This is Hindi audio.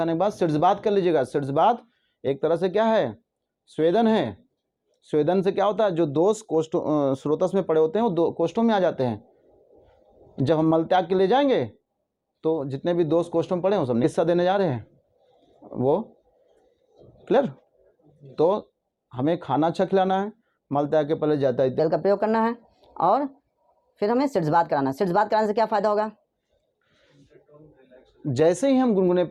आने के बाद सिर्जबात कर लीजिएगा सिर्जबात एक तरह से क्या है स्वेदन है स्वेदन से क्या होता है जो दोष कोष्ठों स्रोतस में पड़े होते हैं वो कोष्ठों में आ जाते हैं जब हम मलत्याग के लिए जाएंगे तो जितने भी दोस्त कोष्ठ पड़े हैं वो सब चिकित्सा देने जा रहे हैं वो क्लियर तो हमें खाना अच्छा खिलाना है मल मलता के पहले जाता तेल का प्रयोग करना है और फिर हमें बात कराना है बात कराने से क्या फ़ायदा होगा जैसे ही हम गुनगुने